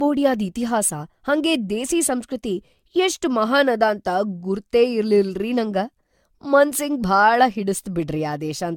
ಕಾಂಬೋಡಿಯಾದ್ ಇತಿಹಾಸ ಹಂಗೇ ದೇಸೀ ಸಂಸ್ಕೃತಿ ಎಷ್ಟ್‌ ಮಹಾನ್‌ ಅದಾಂತ ಗುರ್ತೇ ಇರ್ಲಿಲ್ರಿ ನಂಗ! ಮನ್ಸಿಗ್‌ ಭಾಳ ಹಿಡಿಸ್ತ್‌ ಬಿಡ್ರಿ ಆ ದೇಶಂತೂ.